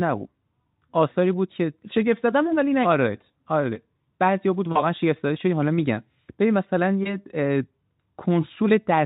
نبود آثاری بود که شگفت زدم ولی نه آره آره بعضیا بود واقعا شگفت زده شدیم حالا میگم ببین مثلا یه کنسول